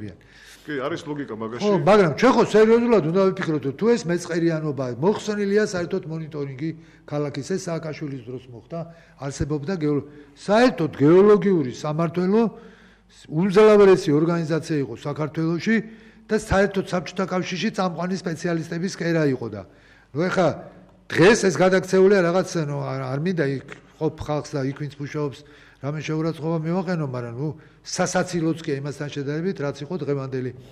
კი, არის ლოგიკა მაგაში. ხო, მაგრამ ჩვენ ხო სერიოზულად უნდა ვიფიქროთ, თუ ეს მეწყერიანობა მოხსნილია საერთოდ მონიტორინგი ქალაქის ეს სააკაშვილის დროს მოხდა, არსებობდა გეოლო საერთოდ გეოლოგიური სამართველო უმძლავრესი ორგანიზაცია იყო საქართველოსში და საერთოდ საბჭოთა კავშირში წამყვანი სპეციალისტების კერა იყო და ნუ ეხა დღეს ეს გადაქცეულია რაღაც ნუ არ მინდა იქ ხო ხალხს და იქ ვინც მუშაობს რამე შეურაცხყოფა მივაყენო, მაგრამ ნუ სასაცილოც კი იმასთან შედარებით, რაც იყო დღევანდელი.